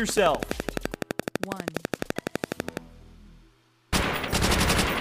yourself. One.